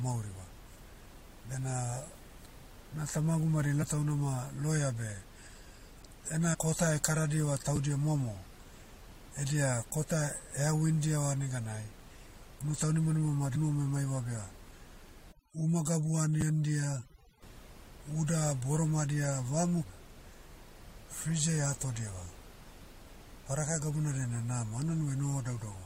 amauriva. Bena, na tamagu madi lau taunama, lawyer beh, ena, kota ekaradiva taudia momo, edia kota eha windiava neganai, unu taunimanima madi hanuam emaiva beh, uma gabu aniandia, uda boromadia vamu bena, friziai ahatodiva. Paraka gabuna dainai namo anuanu enoho daudauva.